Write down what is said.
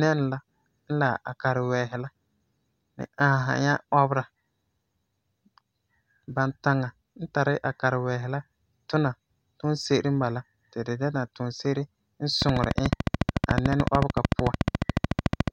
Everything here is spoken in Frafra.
nɛnɔ la n la a karewɛɛsi la, ãasum e nyaa ɔbera. Bantaŋa n tari a karewɛɛsi la tuna tunse'ere n bala ti di dɛna tunse'ere n suŋeri e a nɛnɔ ɔbega puan.